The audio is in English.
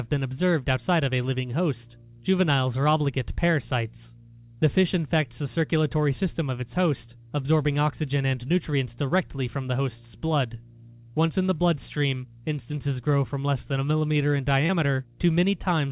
have been observed outside of a living host. Juveniles are obligate parasites, the fish infects the circulatory system of its host, absorbing oxygen and nutrients directly from the host's blood. Once in the bloodstream, instances grow from less than a millimeter in diameter to many times